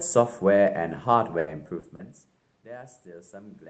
software and hardware improvements there are still some glaring